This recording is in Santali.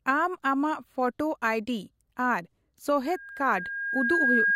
ᱟᱢ ᱟᱢᱟᱜ ᱯᱷᱚᱴᱚ ᱟᱭᱰᱤ ᱟᱨ ᱥᱚᱦᱮᱫ ᱠᱟᱨᱰ ᱩᱫᱩᱜ ᱦᱩᱭᱩᱜ